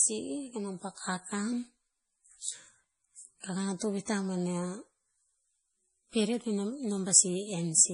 sih kenom pa kakan, kakan a tovih tah mana peret e nom- nom pasi enn